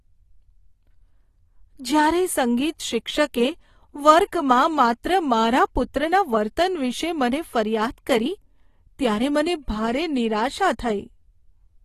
જ્યારે સંગીત શિક્ષકે વર્ગમાં માત્ર મારા પુત્રના વર્તન વિશે મને ફરિયાદ કરી ત્યારે મને ભારે નિરાશા થઈ.